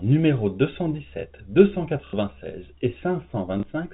numéros deux cent dix-sept, deux cent quatre-vingt-seize et cinq cent vingt-cinq